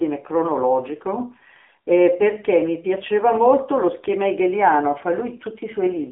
cronologico eh, perché mi piaceva molto lo schema hegeliano, cioè lui tutti i suoi libri,